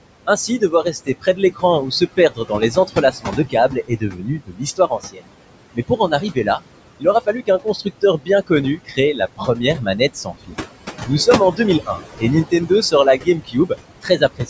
Ainsi, devoir rester près de l'écran ou se perdre dans les entrelacements de câbles est devenu de l'histoire ancienne. Mais pour en arriver là, il aura fallu qu'un constructeur bien connu crée la première manette sans fil. Nous sommes en 2001 et Nintendo sort la GameCube, très appréciée